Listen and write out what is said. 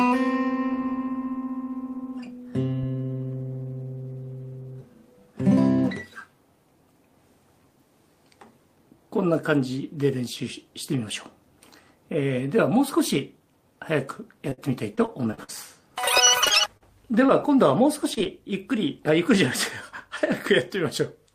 こんな感じで練習してみましょう。えー、ではもう少し早くやってみたいと思います。では今度はもう少しゆっくり、あ、ゆっくりじゃなくて 早くやってみましょう。